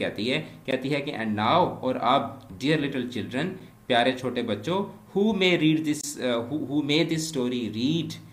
कहती है कहती है कि एंड नाव और अब डियर लिटिल चिल्ड्रन प्यारे छोटे बच्चों who may read this who may this story read